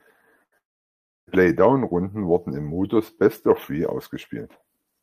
Play-down-Runden wurden im Modus „Best of Three“ ausgespielt.